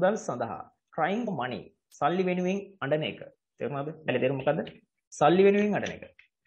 මුදල් සඳහා ක්‍රයින් මනි සල්ලි වෙනුවෙන් අඩන එක තෙරුණද නිකෑල තෙරුමකද සල්ලි වෙනුවෙන් අඩන එක